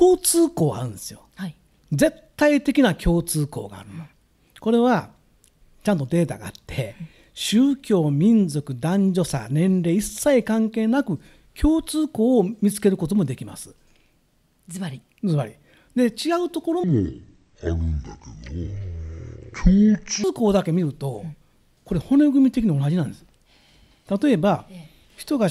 通項あるんですよ、はい、絶対的な共通項があるの、うん、これはちゃんとデータがあって、うん、宗教民族男女差年齢一切関係なく共通項を見つけることもできますズバリズバリで違うところもあるんだけど共通項だけ見ると、これ骨組み的に同じなんです例えば、人が